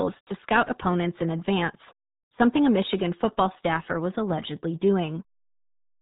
to scout opponents in advance, something a Michigan football staffer was allegedly doing.